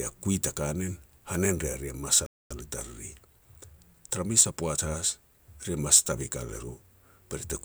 ia kui ta kanen hanen rea ri a masal i tariri. Tara mes a poaj has, ri mas tavikal e ru, be ri te